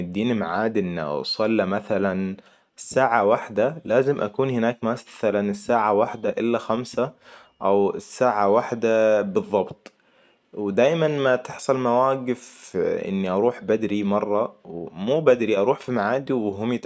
مديني معاد إني أوصل له مثلاً ساعة وحدة لازم اكون هناك مثلاً الساعة واحدة إلا خمسة او الساعة واحدة بالظبط ودايماً ما تحصل مواقف إني أروح بدري مرة ومو بدري أروح في معادي وهم